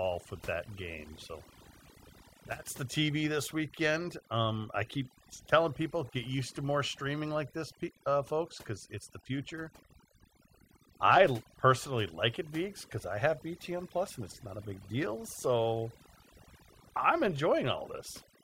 call for that game. So that's the TV this weekend. Um, I keep telling people get used to more streaming like this, uh, folks, because it's the future. I personally like it, Veeks, because I have BTN Plus and it's not a big deal. So I'm enjoying all this.